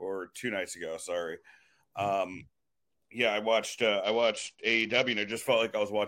or two nights ago. Sorry. Mm-hmm. Um, yeah, I watched uh, I watched AEW, and it just felt like I was watching